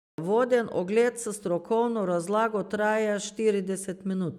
Voden ogled s strokovno razlago traja štirideset minut.